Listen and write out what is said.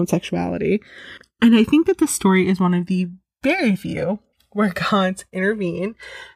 own sexuality. And I think that this story is one of the very few where gods intervene,